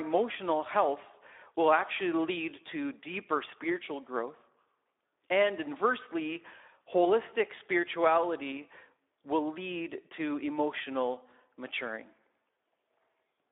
emotional health will actually lead to deeper spiritual growth. And inversely, holistic spirituality will lead to emotional maturing.